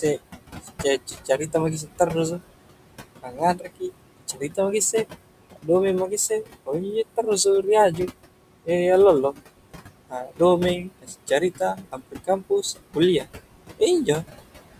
isse caccarita maki isse tarrusu angnganreki accarita maki isse akdomeng maki isse pakunjo ji injo tarrusu ri haju allo-allo akdomeng, accacarita, lampa ri kampus akkullia iyaji injo